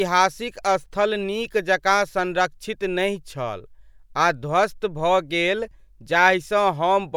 ऐतिहासिक स्थल नीक जकाँ सँरक्षित नहि छल आ ध्वस्त भऽ गेल जाहिसँ हम